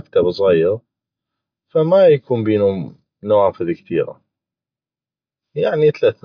مكتب صغيغ فما يكون بينو نوافذ كثيغه يعني تلث